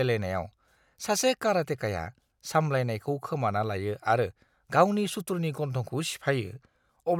बादायलायनायाव सासे कराटेकाया सामलायनायखौ खोमाना लायो आरो गावनि सुथुरनि गन्थंखौ सिफायो,